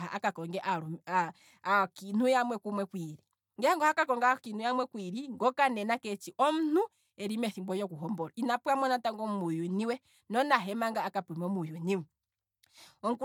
aka konge aakintu yamwe kumwe kwiili, ngele ohaka konga aakintu yamwe kumwe kwiili. ngoka keshi omuntu eli methimbo lyoku hombola, ina pwamonatango muuyuni we, no nahe natango aka pwemo muuyuni we,